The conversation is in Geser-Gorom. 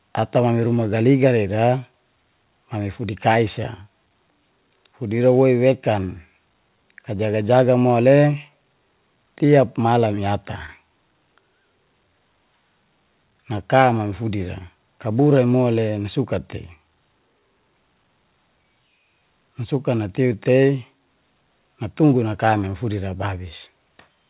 Ata ruma galiga ra ira, mami fudi kai sa fudi ira woi wekan kajaga-jaga mole tiap malam i ata, naka mami fudi ra. Kabura i mole nasuka tei, nasuka natiu tei. Natunggu nai kami naka fudu ra ababis.